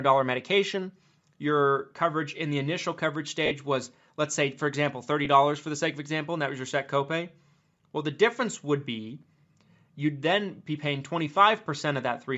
medication. Your coverage in the initial coverage stage was, let's say, for example, $30 for the sake of example, and that was your set copay. Well, the difference would be you'd then be paying 25% of that